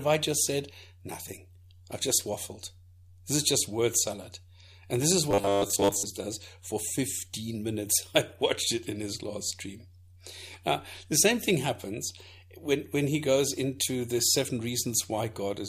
have I just said? Nothing. I've just waffled. This is just word salad. And this is what Hamza Tzortzis does for 15 minutes. I watched it in his last stream. Uh, the same thing happens when, when he goes into the seven reasons why God is